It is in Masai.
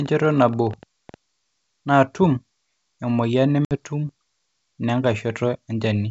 enchoto nabo naatum emweyian nemetum inengai shoto enjani